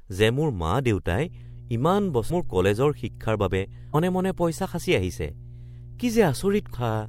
যে মোৰ মা-দেউতাই ইমান বছৰ মোৰ কলেজৰ শিক্ষাৰ বাবে মনে মনে পইচা সাঁচি আহিছে। কি যে আচৰিত কথা!